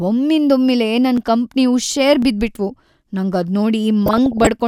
ಒಮ್ಮಿಂದೊಮ್ಮಿಲೇ ನನ್‌ ಕಂಪ್ನಿವು ಷೇರ್‌ ಬಿದ್ಬಿಟ್ವು, ನಂಗ್‌ ಅದ್ನೋಡಿ ಮಂಕ್ ಬಡಕೊಂಡದ.